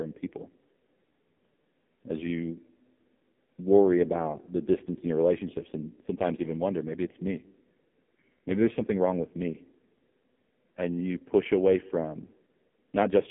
from people as you worry about the distance in your relationships and sometimes even wonder maybe it's me. Maybe there's something wrong with me. And you push away from not just